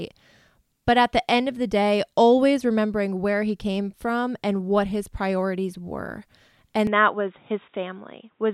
But at the end of the day, always remembering where he came from and what his priorities were. And that was his family was